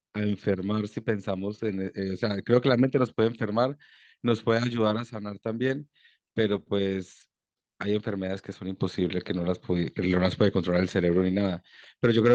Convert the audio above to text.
a enfermar si pensamos en, eh, eh, o sea, creo que la mente nos puede enfermar, nos puede ayudar a sanar también, pero pues hay enfermedades que son imposibles, que no las puede, que no las puede controlar el cerebro ni nada. Pero yo creo